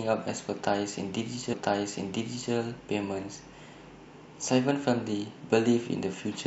up expertise in digital payments Sivan firmly believes in the future